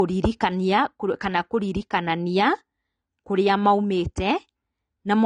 kũririkania kana kũririkanania kũrĩa maumĩte na